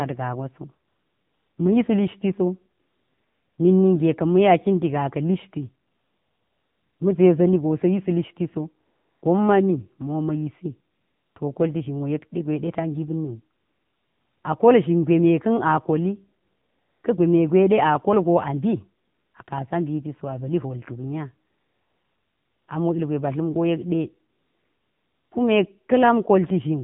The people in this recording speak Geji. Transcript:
gaa gwa so, ma̱ yis lishti so, nin ka̱n ma yima kinti gaa ka̱ lishti, ma̱jwe za̱ni go sa̱ yis lishiti so, gomma mi, mo ma̱ yisi, to kolti za̱n wo yekɗe gwe ɗe ta ngip ni wu, a kol za̱n gwe me ka̱n a koli, ka̱ gwe me gwe ɗe a kol go a mbi, a kasa mbiti so, to a pa̱li hwotuk nya, ami wo ilgwe ɗe ba dla̱m go yek ɗe, kume ka̱ la̱m kolti zhin,